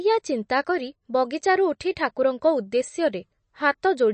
ଏଇୟା ଚିନ୍ତା କରି, ବଗିଚାରୁ ଉଠି ଠାକୁରଙ୍କ ଉଦ୍ଦେଶ୍ୟରେ ହାତ ଯୋଡ଼ି